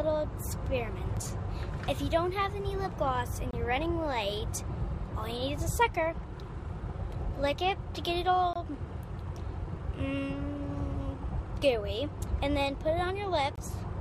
little experiment. If you don't have any lip gloss and you're running late, all you need is a sucker. Lick it to get it all mm, gooey, and then put it on your lips.